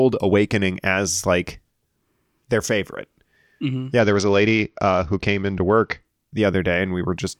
Awakening as like their favorite. Mm-hmm. Yeah, there was a lady uh, who came into work the other day, and we were just